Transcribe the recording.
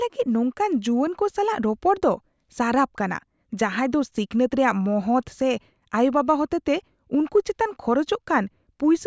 ᱞᱟᱹᱜᱤᱫ ᱱᱚᱝᱠᱟᱱ ᱡᱩᱣᱟᱹᱱ ᱠᱚ ᱥᱟᱞᱟᱜ ᱨᱚᱯᱚᱲ ᱫᱚ ᱥᱟᱨᱟᱯ ᱠᱟᱱᱟ ᱡᱟᱦᱟᱸᱭ ᱫᱚ ᱥᱤᱠᱷᱱᱟᱹᱛ ᱨᱮᱭᱟᱜ ᱢᱚᱦᱚᱛ ᱥᱮ ᱟᱭᱳᱼᱵᱟᱵᱟ ᱦᱚᱛᱮᱛᱮ ᱩᱱᱠᱩ ᱪᱮᱛᱟᱱ ᱠᱷᱚᱨᱚᱪᱚᱜ ᱠᱟᱱ ᱯᱩᱭᱥᱟᱹ